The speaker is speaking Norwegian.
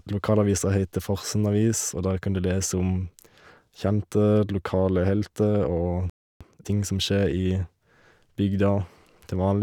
d lokalavisa heiter Farsund Avis, og der kan du lese om kjente lokale helter og ting som skjer i bygda til vanlig.